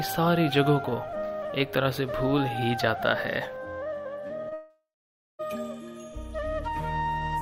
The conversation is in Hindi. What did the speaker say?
सारी जगहों को एक तरह से भूल ही जाता है